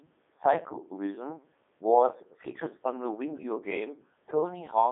"Cyco Vision" was featured on the video game "Tony Hawk's